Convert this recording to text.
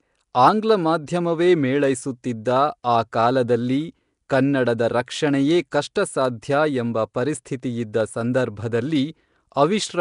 ಆಂಗ್ಲ ಮಾಧ್ಯಮವೇ ಮೇಳೈಸುತ್ತಿದ್ದ ಆ ಕಾಲದಲ್ಲಿ ಕನ್ನಡದ ರಕ್ಷಣೆಯೇ ಕಷ್ಟಸಾಧ್ಯ ಎಂಬ ಪರಿಸ್ಥಿತಿಯಿದ್ದ ಸಂದರ್ಭದಲ್ಲಿ ಅವಿಶ್ರಾಂತ